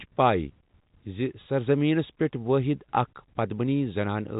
پَے زِ سرزٔمیٖنس پٮ۪ٹھ وٲحِد اَکھ پدمِنی زنان